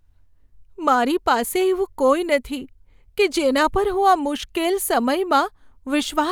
મારી પાસે એવું કોઈ નથી કે જેના પર હું આ મુશ્કેલ સમયમાં વિશ્વાસ